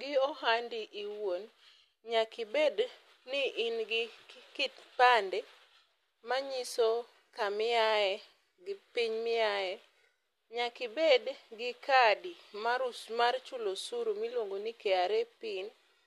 gi ohandi iwuon, nyaki bed ni in gi kipande, manyiso kami aye gi piny miaye. Nyaki bed gi kadi mar uso mar chulo osuru mar KRA pin